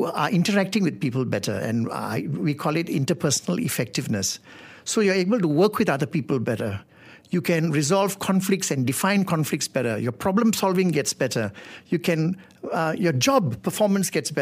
are interacting with people better. And we call it interpersonal effectiveness. So you're able to work with other people better. You can resolve conflicts and define conflicts better. Your problem solving gets better. You can, uh, your job performance gets